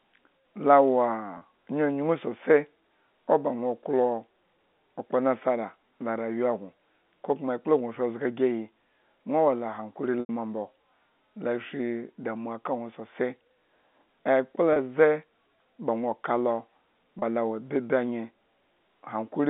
la wa nyunyun sosai, oba nwo klo okpo nasara la rayuwa nwo ko kuma ekplo gno shi ʒga agiyin, gno wo la hankuri ma mbo la shi damuwa aka nwo sosai. Ekplo ʒe ba gno kalo ba lo wo babi anye, hankuri